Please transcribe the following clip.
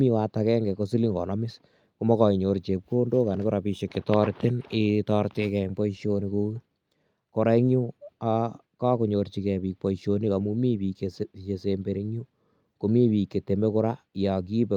miwat agenge kosilingonom is komokoinyoru chepkondok anan korabishek chetoretin ee itoretegee en boisionikuk ii ,koraa en yu aa kokonyojigee bik boisionik amun mi bik chesemberi en yu komi cheteme koraa yon kokiibe